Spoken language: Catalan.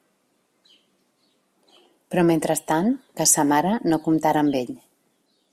Però mentrestant, que sa mare no comptara amb ell.